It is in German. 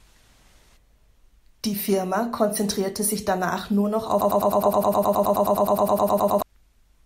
Die Firma konzentrierte sich danach nur noch auf